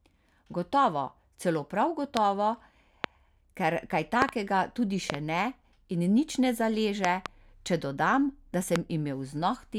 Gotovo, celo prav gotovo, ker kaj takega tudi še ne in nič ne zaleže, če dodam, da sem imel z nohti